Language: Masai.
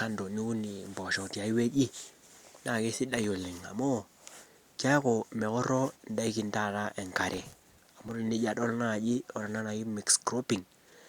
kando niun impoosho tiae wueji naa kisidai oleng amu keeku meorro indaikin taata enkare amu tenijo adol naaji ore ena naji mixed cropping